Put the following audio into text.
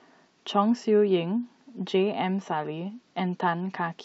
Chong Siew Ying J M Sali and Tan Kah